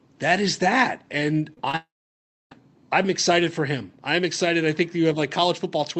that is that. And I'm I'm excited for him. I'm excited. I think you have like college football Twitter